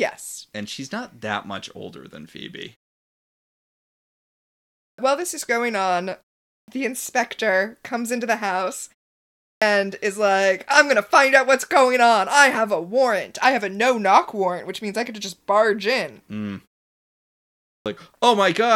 Yes. And she's not that much older than Phoebe. while this is going on, the inspector comes into the house and is like, I'm gonna find out what's going on. I have a warrant. I have a no knock warrant, which means I could just barge in. Mm. And like, Oh my god,